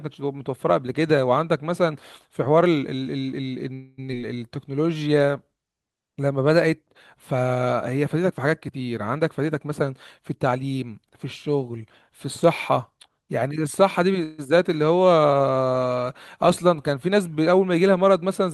كانتش متوفرة قبل كده وعندك مثلا في حوار ال ال ال ال إن ال- التكنولوجيا لما بدأت فهي فادتك في حاجات كتير عندك فادتك مثلا في التعليم في الشغل في الصحة يعني الصحة دي بالذات اللي هو أصلا كان في ناس بي- أول ما يجي لها مرض مثلا زي